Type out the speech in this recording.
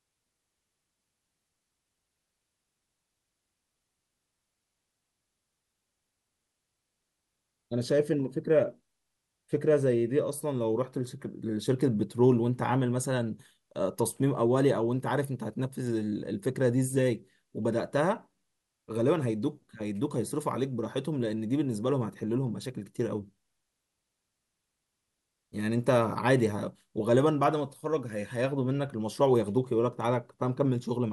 انا شايف ان الفكره فكرة زي دي أصلا لو رحت لشك- لشركة بترول وأنت عامل مثلا آه، تصميم أولي أو أنت عارف أنت هتنفذ ال- الفكرة دي إزاي وبدأتها غالبا هيدوك هيدوك هيصرفوا عليك براحتهم لأن دي بالنسبة لهم هتحل لهم مشاكل كتير أوي يعني أنت عادي ه... وغالبا بعد ما تتخرج هي... هياخدوا منك المشروع وياخدوك يقول لك تعالى تعالى نكمل شغل